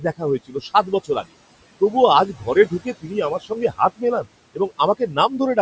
দেখা হয়েছিল সাত বছর আগে, তবুও আজ ঘরে ঢুকে তিনি আমার সঙ্গে হাত মেলান এবং আমাকে নাম ধরে